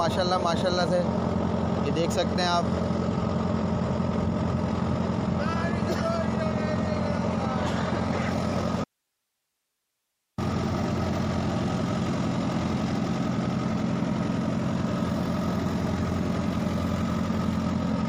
माशाल्लाह माशाल्लाह से ये देख सकते हैं आप